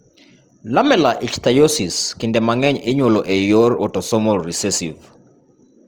Lamellar ichthyosis kinde mang'eny inyuolo e yor autosomal recessive.